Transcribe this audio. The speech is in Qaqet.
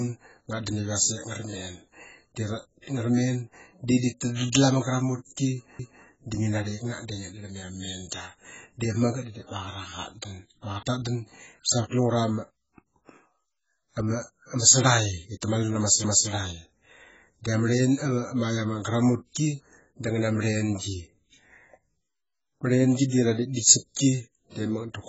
ngat dan yase ip ngara men dera ngara men. Diip ta daldal ama gramuki da ngi narli qiknak de ngiat darlam i ama mengia. Diip magat da ma qaqet tat dan savat lungra ama sarlai ip tamali na lugra ma sarlai. Diip ama gramutki da ngana ma rlengi. Ama rlengi de ra dik dik sap ki diip magat da ra